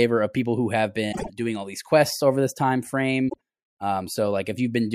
favor of people who have been doing all these quests over this time frame um, so like if you've been